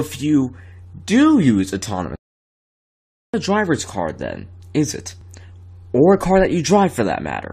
if you do use autonomous a driver's car then, is it? Or a car that you drive for that matter.